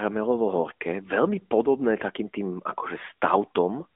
karamelovo horké, veľmi podobné takým tým akože stautom,